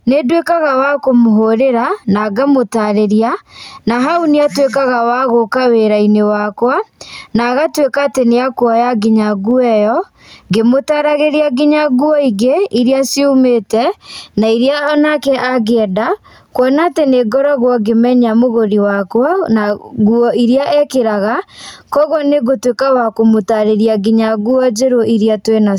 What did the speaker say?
nĩndũikaga wa kũmũhũrĩra na ngamũtarĩria na haũ nĩatũikaga wa guka wĩrainĩ wakwa na agatũika atĩ wa kũoya nginya nguo iyo ngĩmũtaragĩria nginya nguo ingĩ iria ciumĩte na iria onake angĩenda kũona atĩ nĩngoragwo ngĩmenya mũgũri wakwa na nguo iria ekagĩra koguo nĩngũtuika wa kũmutarĩria nginya nguo njerũ iria twĩnacio.